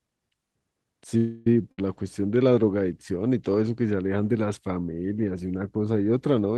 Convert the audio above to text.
sí, por la cuestión de la drogadicción y todo eso que se alejan de las familias y una cosa y otra, ¿no?